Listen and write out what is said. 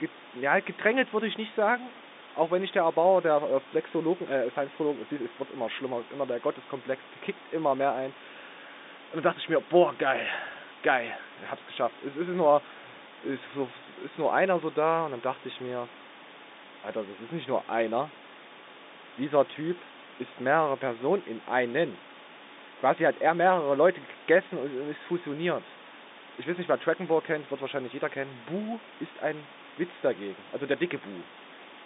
ja, würde ich nicht sagen, auch wenn ich der Erbauer der äh, Flexologen, äh, science es, wird immer schlimmer, immer der Gotteskomplex kickt immer mehr ein. Und dann dachte ich mir, boah, geil, geil, ich hab's geschafft. Es, ist nur, es ist nur einer so da. Und dann dachte ich mir, Alter, das ist nicht nur einer. Dieser Typ ist mehrere Personen in einen. Quasi hat er mehrere Leute gegessen und ist fusioniert. Ich weiß nicht, wer Dragon Ball kennt, wird wahrscheinlich jeder kennen. Bu ist ein Witz dagegen. Also der dicke Bu.